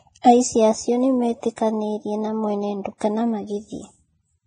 aĩci acio nimetĩkanĩiri na mwene nduka na magĩthiĩ